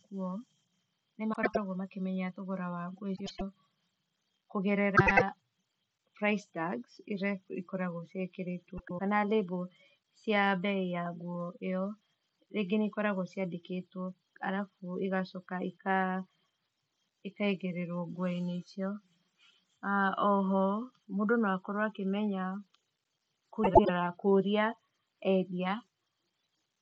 nguo, nĩmakoragwo makĩmenya thogora wa nguo icio, kũgerera price tags iria ikoragwo ciĩkĩrĩtwo, kana label cia mbei ya nguo ĩyo, rĩngĩ nĩ ikoragwo ciandĩkĩtwo, arabu cigacoka cika cikaigĩrĩrwo nguo-inĩ icio, a oho mũndũ no akorwo akĩmenya, kũgerera kũũria endia